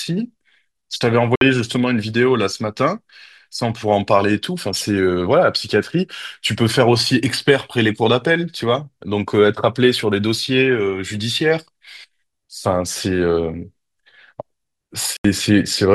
psy. Je t'avais envoyé justement une vidéo là ce matin. Ça, on pourra en parler et tout. Enfin, c'est euh, voilà, la psychiatrie. Tu peux faire aussi expert près les cours d'appel, tu vois. Donc euh, être appelé sur des dossiers euh, judiciaires. Enfin, c'est euh, c'est c'est c'est